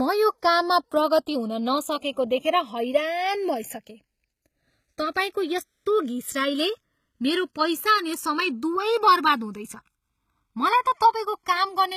म यो काममा प्रगति हुन नसकेको देखेर हैरान भइसकेँ। तपाईँको यस्तो घिस्राइले मेरो पैसा अनि समय दुवै बर्बाद हुँदैछ, मलाई त तपाईँको काम गर्ने